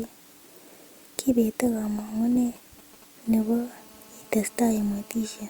kibete komong'unet nebo itestaa imwetisie